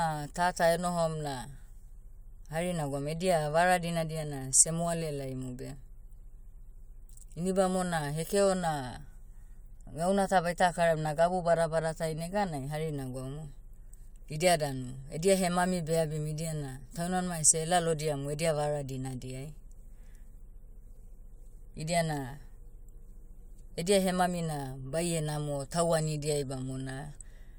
tata enohom na, hari nagwaum edia vara dinadia na semoale laimu beh. Ini bamona hekeona, gauna ta baita karaiam na gabu badabada tai neganai hari nagwaumu, idia danu edia hemami beabim idiana, taunmanima ese elalodiamu edia vara dinadiai. Idiana, edia hemami na baie namo tauanidiai bamona.